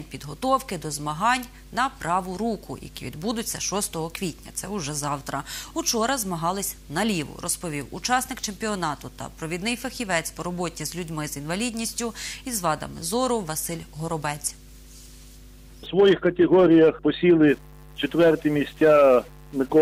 підготовки до змагань на праву руку, які відбудуться 6 квітня. Це уже завтра. Учора змагались наліву, розповів учасник чемпіонату та провідний фахівець по роботі з людьми з інвалідністю і з вадами зору Василь Горобець. В своїх категоріях посіли четверті місця Микола